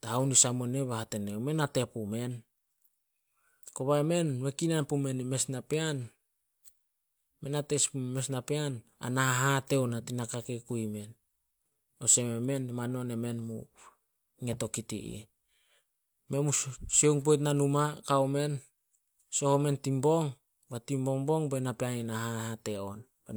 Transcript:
Haonis hamuo ne youh, be hate ne youh, "Mei nate pumen." Kobai men, mei kinan pumen in mes napean, mei nate pumen. Kobai men, mei kinan pumen in mes napean, mei nate sin pumen mes napean ana hahate ona tin naka kei kui men. Olsem, manon emen mu nget o kit i ih. Men mu sioung poit nah numa, kao men, soh omen tin bong. Ba tin bongbong bai napean i ih na hahate on, ba